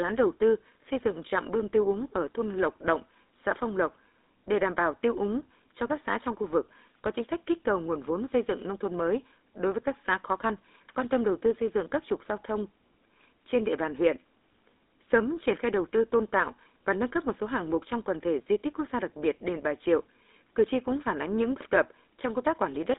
án đầu tư xây dựng trạm bơm tiêu úng ở thôn Lộc Động, xã Phong Lộc để đảm bảo tiêu úng cho các xã trong khu vực có chính sách kích cầu nguồn vốn xây dựng nông thôn mới đối với các xã khó khăn, quan tâm đầu tư xây dựng các trục giao thông trên địa bàn huyện. Sớm triển khai đầu tư tôn tạo và nâng cấp một số hạng mục trong quần thể di tích quốc gia đặc biệt Đền Bà Triệu. Cử tri cũng phản ánh những bất cập trong công tác quản lý đất